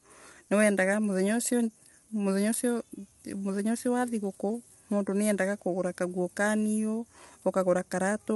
Niendaga muthenya ucio muthenya ucio wa thiguku mundu niendaga kugura kaguo ka niuu. Ukagura karatu,